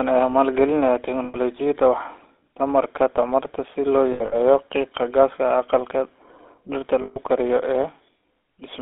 ayaa maalgalinaya tignoolajiyada waxtarka tamarta si loo yareeyo qiiqa gaaska aqalka dhirta koriyo ee